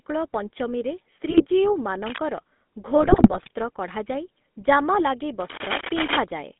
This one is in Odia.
ଶୁକ୍ଳ ପଞ୍ଚମୀରେ ଶ୍ରୀଜୀଉମାନଙ୍କର ଘୋଡ଼ବସ୍ତ୍ର କଢ଼ାଯାଇ ଜାମାଲାଗି ବସ୍ତ୍ର ପିନ୍ଧାଯାଏ